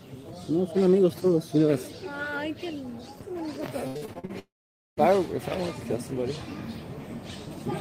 No, son amigos todos, you know if I if I wanted to kill somebody, you